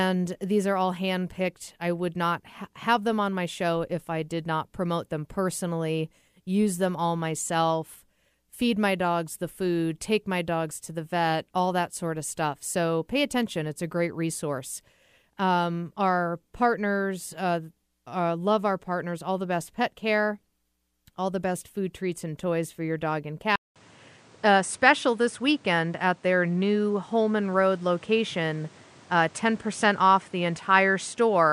And these are all handpicked. I would not ha- have them on my show if I did not promote them personally, use them all myself, feed my dogs the food, take my dogs to the vet, all that sort of stuff. So pay attention. It's a great resource. Um, our partners, uh, uh, love our partners, all the best pet care, all the best food treats and toys for your dog and cat. Uh, special this weekend at their new Holman Road location uh, 10% off the entire store